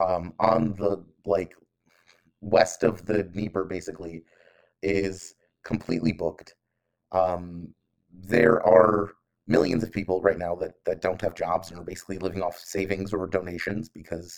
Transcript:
um, on the like west of the Dnieper basically is completely booked. Um, there are millions of people right now that, that don't have jobs and are basically living off savings or donations because